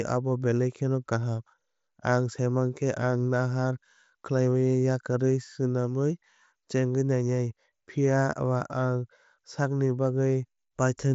abo belai kheno kaham. Ang saimankha ang nahar khlawui yakarwi swinamwui chengwui nangnai. Phiyaba ang sakni bagwi paithankni